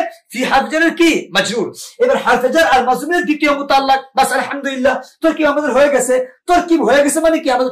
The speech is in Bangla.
ফি কি এবার আর দ্বিতীয় মুতাল্লাক বাস আলহামদুলিল্লাহ তোর কি আমাদের হয়ে গেছে তোর কি হয়ে গেছে মানে কি আমাদের